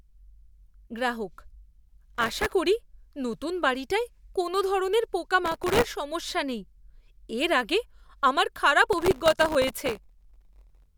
গ্রাহক "আশা করি নতুন বাড়িটায় কোনও ধরনের পোকামাকড়ের সমস্যা নেই; এর আগে আমার খারাপ অভিজ্ঞতা হয়েছে।"